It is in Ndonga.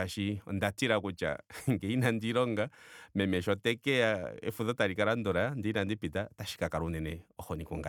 molwaashoka onda tila kutya ngele inandi ilonga. meme sho tekeya efudho tali ka landula ndele inandi pita otashi ka kala unene ohoni ku